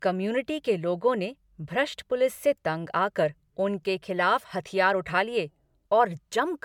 community के लोगों ने भ्रष्ट पुलिस से तंग आकर उनके खिलाफ हथियार उठा लिए और जमकर